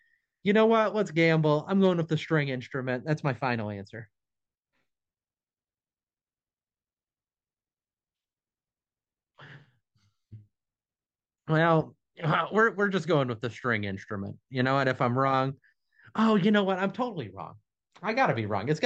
You know what? Let's gamble. I'm going with the string instrument. That's my final answer. Well, we're we're just going with the string instrument. You know what? If I'm wrong, Oh, you know what? I'm totally wrong. I gotta be wrong. It's